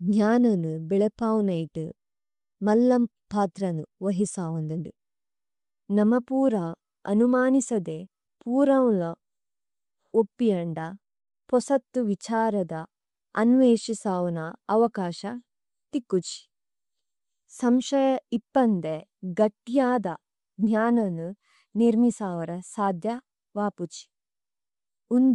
ഞാനനി ബിലപാഉനഇയിടി മലലമഠാതരനി വഹിസാഊംദനി। നമമ പംരാ അനംമാനിസദി പംരാഉനന ഉപിയണദ, പസതദി വിചാരദ അനവിശിസാഊനാ അവകാശദ തികംചി। സമഷയ ഇപനദ ഗടിയാദ ജണാനനം നിരണിസാഓര സാധിയ വാപചി। ഉനദ